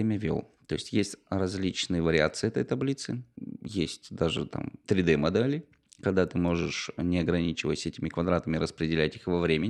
время вел. То есть есть различные вариации этой таблицы, есть даже там 3D-модели, когда ты можешь, не ограничиваясь этими квадратами, распределять их во времени.